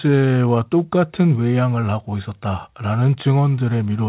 소제와 똑같은 외양을 하고 있었다라는 증언들의 미루어